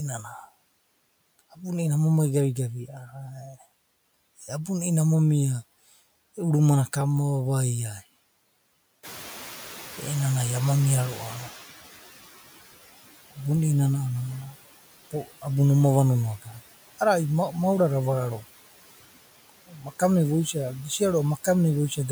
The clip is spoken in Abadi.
i’inana. abuna i’inana ama mai gavi gavi a’anana, abuna i’inana ama mia, e’u rumana ka ama vavaia e. i’inana ama mia roa’ a’anana abuna i’inana. abuna oma vanonoa gaga. A’adada aimaorad ava raro va. ko makam nai voisa. gesia roa’va makamu nai voisa